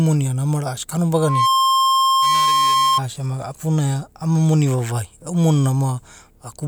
moni ounanai ama ra’asi kanobagana i’inana ama ruia. ama ra’as ama gana ap unai ama moni vavai, e’u moni na ama vakubua